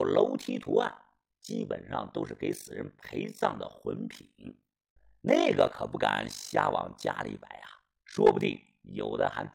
楼梯图案，基本上都是给死人陪葬的魂品。那个可不敢瞎往家里摆啊，说不定有的还